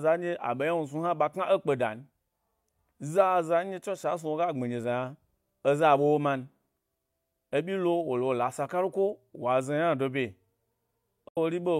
zan ɗye aɓe ynawnu snu ye hna ɓa knu e kpeda zaza nɗye twashe snu woga gbmi nyize yna eza ɓwa wo man eɓyi lo, wolo wala sa kaluko wa zna wna do bye ewo ri ɓ,